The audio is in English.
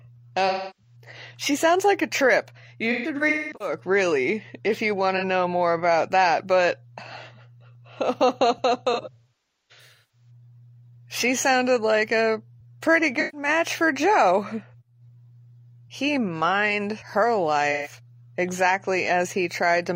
she sounds like a trip. You should read the book, really, if you want know more about that, but she sounded like a pretty good match for Joe. He mined her life exactly as he tried to